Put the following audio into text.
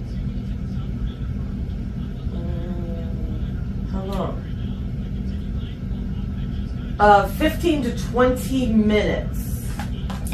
uh, 15 to 20 minutes.